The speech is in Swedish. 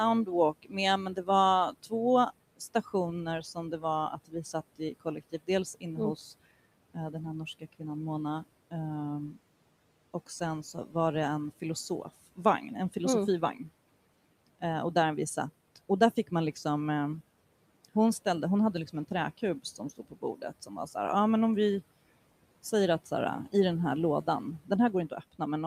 soundwalk med, men det var två stationer som det var att vi satt i kollektiv. Dels inne mm. hos eh, den här norska kvinnan Mona eh, och sen så var det en filosofvagn, en mm. filosofivagn. Eh, och där vi satt. Och där fick man liksom ehm, hon, ställde, hon hade liksom en träkub som stod på bordet som var så här, ja ah, men om vi säger att så här, i den här lådan, den här går inte att öppna, men om vi säger